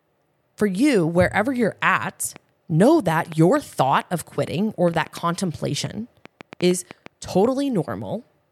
for you, wherever you're at, know that your thought of quitting or that contemplation is totally normal